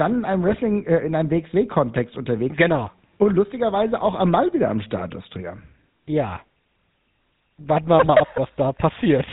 dann in einem Wrestling, äh, in einem WXW-Kontext unterwegs sind. Genau. Und lustigerweise auch Amal wieder am Start ist, Trier. Ja warten wir mal ab, was da passiert.